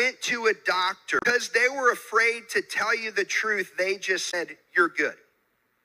went to a doctor, because they were afraid to tell you the truth, they just said, You're good.